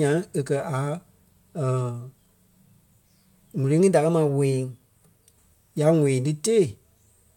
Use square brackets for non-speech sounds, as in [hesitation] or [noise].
nyaŋ e kɛ̀ a [hesitation] wúrui ŋí da kɛ̀ ma weeŋ. Ya weeŋ ti tée